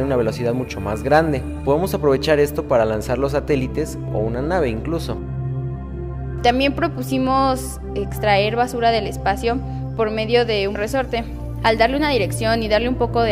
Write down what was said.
a una velocidad mucho más grande. Podemos aprovechar esto para lanzar los satélites o una nave incluso. También propusimos extraer basura del espacio por medio de un resorte. Al darle una dirección y darle un poco de